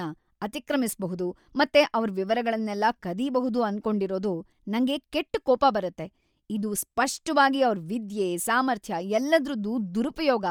ಅತಿಕ್ರಮಿಸ್ಬಹುದು ಮತ್ತೆ ಅವ್ರ್ ವಿವರಗಳ್ನೆಲ್ಲ ಕದೀಬಹುದು ಅನ್ಕೊಂಡಿರೋದು ನಂಗೆ ಕೆಟ್ಟ್ ಕೋಪ ಬರತ್ತೆ. ಇದು ಸ್ಪಷ್ಟ್‌ವಾಗಿ ಅವ್ರ್ ವಿದ್ಯೆ, ಸಾಮರ್ಥ್ಯ ಎಲ್ಲದ್ರದ್ದೂ ದುರುಪಯೋಗ,